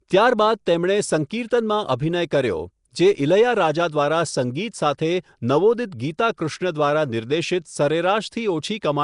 ત્યારબાદ તેમણે 'સંકીર્તન'માં અભિનય કર્યો, જે ઇલૈયારાજા દ્વારા સંગીત સાથે નવોદિત ગીતા કૃષ્ણ દ્વારા નિર્દેશિત સરેરાશથી ઓછી